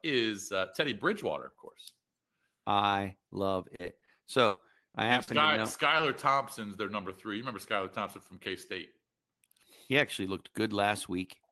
is uh, Teddy Bridgewater, of course. I love it. So I happen Sky, to know. Skylar Thompson's their number three. You remember Skylar Thompson from K State? He actually looked good last week.